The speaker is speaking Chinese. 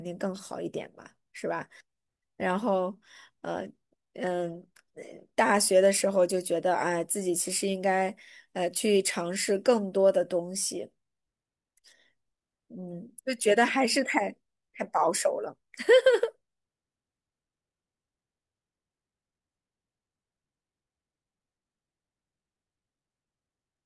定更好一点嘛。然后，呃，嗯，呃大学的时候就觉得，哎，自己其实应该，呃，去尝试更多的东西，嗯，就觉得还是太太保守了。